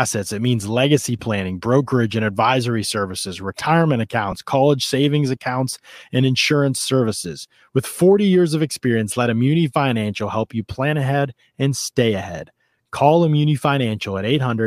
assets. It means legacy planning, brokerage and advisory services, retirement accounts, college savings accounts, and insurance services. With 40 years of experience, let Immuni Financial help you plan ahead and stay ahead. Call Immuni Financial at 800